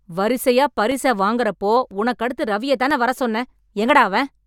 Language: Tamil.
வரிசையா பரிச வாங்கறப்போ, உனக்கு அடுத்து ரவியத்தான வரச்சொன்னேன்... எங்கடா அவன்?